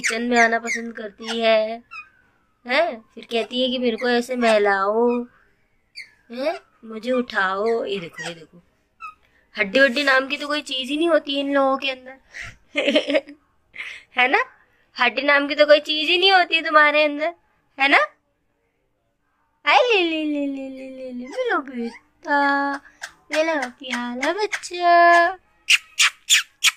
kitchen में आना पसंद करती है हैं फिर कहती है कि मेरे को ऐसे महलाओ हैं मुझे उठाओ ये देखो ये देखो हड्डी वड्डी नाम की तो कोई चीज ही नहीं होती है इन लोगों के अंदर है ना हड्डी नाम की तो कोई चीज ही नहीं होती तुम्हारे अंदर है ना आई ले ले ले ले ले ले ले लो बेटा मिलो बच्चा